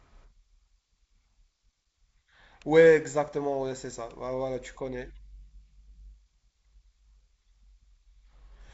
Ouais, exactement, ouais, c'est ça. Ouais, Voilà, tu connais.